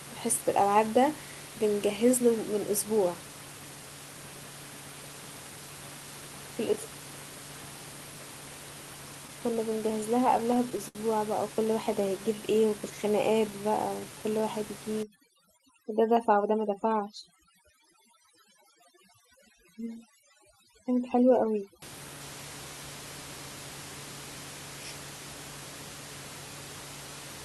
حصة الألعاب ده بنجهز له من أسبوع كنا بنجهز لها قبلها بأسبوع بقى وكل واحد هيجيب ايه والخناقات بقى كل واحد يجيب وده دفع وده ما دفعش مم. كانت حلوة قوي